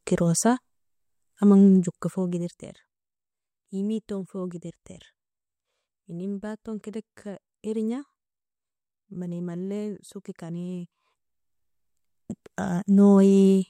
jokirosa aman joka fogidirtir, emdton fogidirtar, inenbaton kedika irnja mani maile sokikani noie